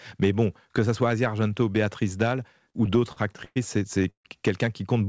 Mais bon, que ça soit Asia Argento, Béatrice Dalle ou d'autres actrices, c'est quelqu'un qui compte